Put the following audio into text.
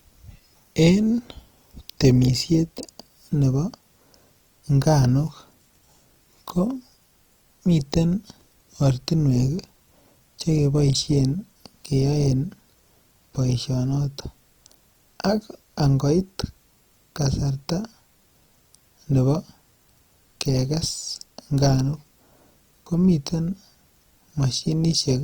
En temisiet nebo nganuk ko mite ortinwek Che keboisien keyoen boisinoto ak angoit kasarta nebo keges nganuk ko miten mashinisiek